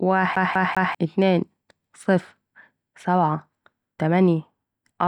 واحد ، اتنين ، صفر ، سبعه، تمنيه ،